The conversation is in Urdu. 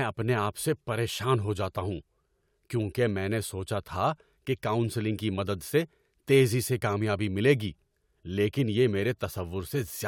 اپنے آپ سے پریشان ہو جاتا ہوں کیونکہ میں نے سوچا تھا کہ کاؤنسلنگ کی مدد سے تیزی سے کامیابی ملے گی، لیکن یہ میرے تصور سے